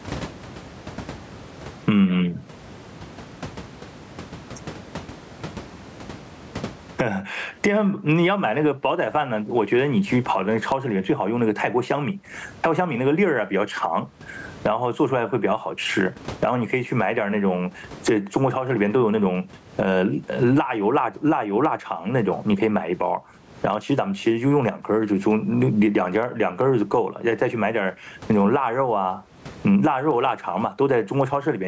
嗯，嗯，电饭你要买那个煲仔饭呢，我觉得你去跑那个超市里面最好用那个泰国香米，泰国香米那个粒儿啊比较长，然后做出来会比较好吃。然后你可以去买点儿那种，这中国超市里边都有那种呃辣油辣辣油腊肠那种，你可以买一包儿然后其实咱们其实就用两根儿，就中两两根儿两根儿就够了。再再去买点儿那种腊肉啊，嗯，腊肉腊肠嘛，都在中国超市里边